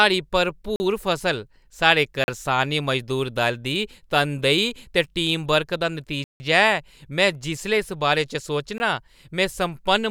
साढ़ी भरपूर फसल साढ़े करसानी मजदूर दल दी तनदेही ते टीमवर्क दा नतीजा ऐ। में जिसलै इस बारे च सोचनां, में सम्पन्न